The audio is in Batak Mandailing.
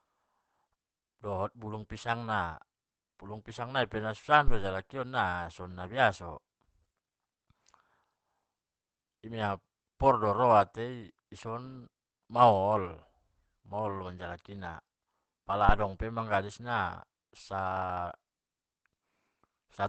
dohot bulung pisang na, bulung pisangna pe maol do jalakion, adong khusus bulung nasongon nabiaso, inma pordoroha tai ison maol, maol manjalaki na. pala tong adong pe manggadisna